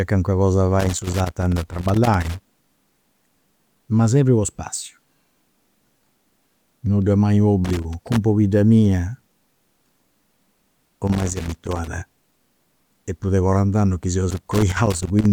calincuna cosa de fai a su sartu andu a traballai, ma sempri po spassiu, non ddoi est mai obbligu, cun pobidda mia ormai s'est abituada, est prus de corant'annus chi seus coiaus quindi